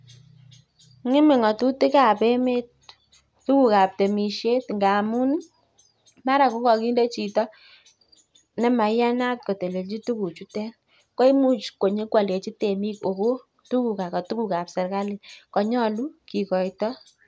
N'gemei ng'atutiab emet tukukab temishet ngamun mara kokakinde chito nemaiyanat kotelelchi tukuchutet ko imuch konyokoaldechi temik ako ka tukukab kanyolu kikoito